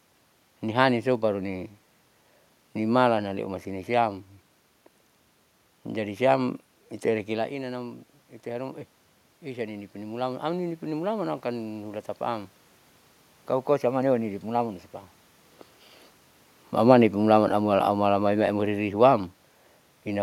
nihaniso baru ninimalan haleu masolisiam, jadi siam itaiuleki lainanam iteharuma esaninipi mulaman amnipini mulamanam kan ulatapaam kauko huama niolati mulaman teusupan maumanipi mulaman amala amala maine amori rihuam